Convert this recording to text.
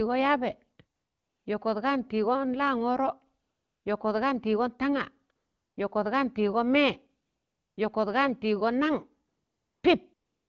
yaabẹ yọkọt ga ntịịgọ la'angọrọ yọkọt ga ntịịgọ tanga, yọkọt ga ntịịgọ mẹẹ, yọkọt ga ntịịgọ naṇ, pịp,